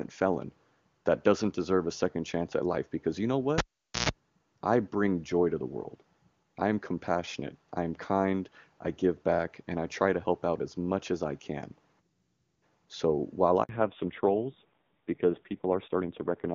felon that doesn't deserve a second chance at life because you know what? I bring joy to the world. I am compassionate. I am kind. I give back and I try to help out as much as I can. So while I have some trolls because people are starting to recognize